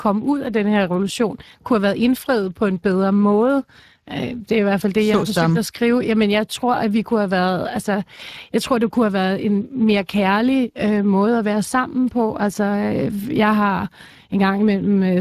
kom ud af den her revolution, kunne have været indfriet på en bedre måde. Øh, det er i hvert fald det, jeg har forsøgt at skrive. Jamen, jeg tror, at vi kunne have været, altså, jeg tror, det kunne have været en mere kærlig øh, måde at være sammen på. Altså, øh, jeg har en gang imellem øh,